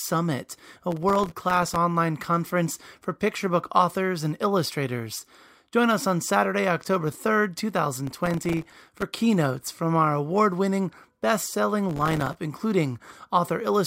Summit, a world class online conference for picture book authors and illustrators. Join us on Saturday, October 3rd, 2020, for keynotes from our award winning, best selling lineup, including author